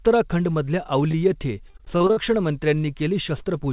उत्तराखंडमधल्या औली येथे संरक्षणमंत्र्यांनी केली शस्त्रपूजा